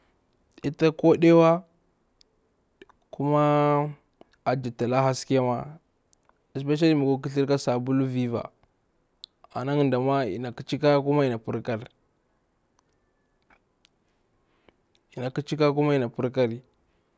ta kuɗewa, kuma a jaktalari haske ma, especially ma ga ƙathar ka sabulu viva a na nga dama inna ƙacha ƙakari koma inna par ƙakari,